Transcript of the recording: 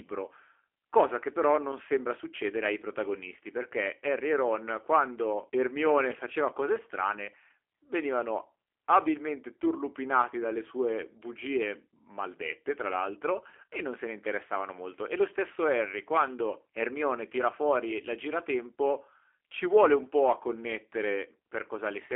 libro. Cosa che però non sembra succedere ai protagonisti, perché Harry e Ron, quando Ermione faceva cose strane, venivano abilmente turlupinati dalle sue bugie maldette, tra l'altro, e non se ne interessavano molto. E lo stesso Harry, quando Hermione tira fuori la giratempo, ci vuole un po' a connettere per cosa le